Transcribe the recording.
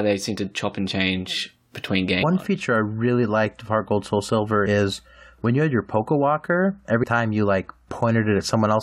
they seem to chop and change between games. One much. feature I really liked of Heart Gold Soul Silver is when you had your Pokewalker, Walker, every time you like pointed it at someone